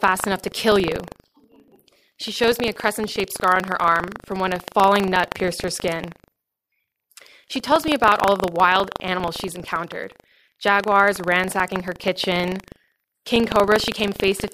fast enough to kill you. She shows me a crescent shaped scar on her arm from when a falling nut pierced her skin. She tells me about all of the wild animals she's encountered jaguars ransacking her kitchen, king cobras she came face to